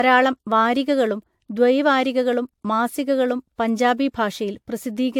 ധാരാളം വാരികകളും ദ്വൈവാരികകളും, മാസികകളും പഞ്ചാബി ഭാഷയിൽ പ്രസിദ്ധീകരിച്ചുവരുന്നു.